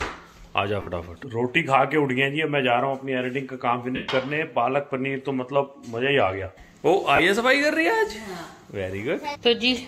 आ जा फटाफट रोटी खा के उठ गया जी अब मैं जा रहा हूँ अपनी एडिटिंग का काम फिनिश करने पालक पनीर तो मतलब मज़ा ही आ गया ओ आइए सफाई कर रही है आज वेरी हाँ। गुड तो जी